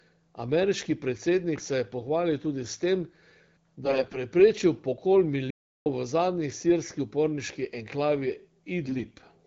Ameriški predsednik se je pohvalil tudi s tem, da je preprečil pokol milijonov v zadnji sirski uporniški enklavi Idlib.